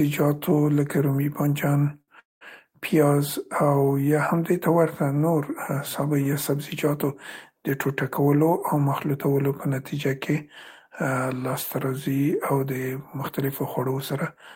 سبزیجاتو لکه رومي بانجان، پیاز او یا هم دې ته ورته نور سابه یا سبزیجاتو د ټوټه کولو او مخلوطولو په نتیجه کې ،ا، لاسته راځي او د مختلفو خوړو سره